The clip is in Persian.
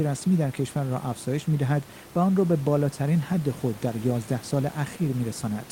رسمی در کشور را افزایش می دهد و آن را به بالاترین حد خود در 11 سال اخیر می رساند.